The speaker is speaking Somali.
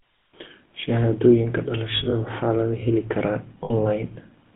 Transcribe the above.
Shahaadooyinka dhalashada waxaa laga heli karaa onlayn.